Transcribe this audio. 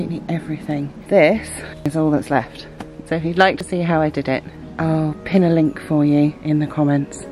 everything. This is all that's left. So if you'd like to see how I did it, I'll pin a link for you in the comments.